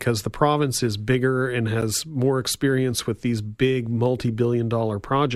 because the province is bigger and has more experience with these big multi-billion dollar projects.